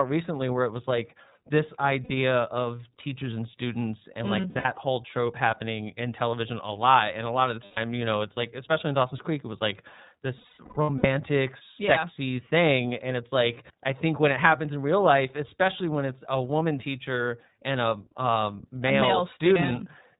recently where it was like this idea of teachers and students and mm. like that whole trope happening in television a lot and a lot of the time you know it's like especially in dawson's creek it was like this romantic sexy yeah. thing and it's like i think when it happens in real life especially when it's a woman teacher and a, um, male, a male, student, student